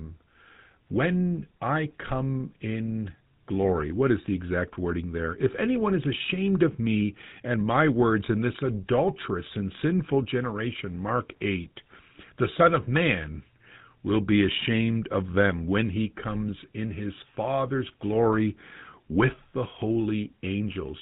when I come in glory. What is the exact wording there? If anyone is ashamed of me and my words in this adulterous and sinful generation, Mark 8, the Son of Man will be ashamed of them when he comes in his Father's glory with the holy angels.